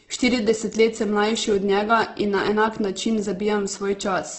Štirideset let sem mlajši od njega in na enak način zabijam svoj čas.